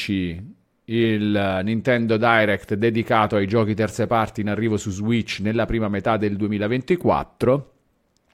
il Nintendo Direct dedicato ai giochi terze parti in arrivo su Switch nella prima metà del 2024